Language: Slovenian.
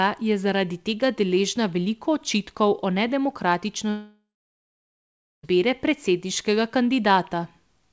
je zaradi tega deležna veliko očitkov o nedemokratičnosti izbire predsedniškega kandidata.